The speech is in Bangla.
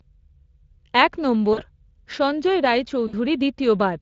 এক নম্বর, সঞ্জয় রায়চৌধুরী দ্বিতীয় বার